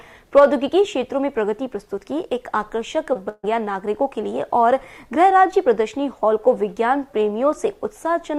प्रौद्योगिकी क्षेत्रों में प्रगति प्रस्तुत की एक आकर्षक बन गया नागरिकों के लिए और गृह राज्य प्रदर्शनी हॉल को विज्ञान प्रेमियों से उत्साहजनक